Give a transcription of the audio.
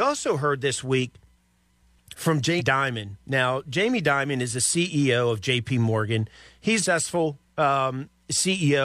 also heard this week from Jamie Dimon. Now, Jamie Dimon is the CEO of JP Morgan. He's successful um, CEO